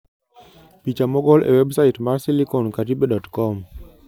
Picha mogol e websait mar SiliconCaribe.com.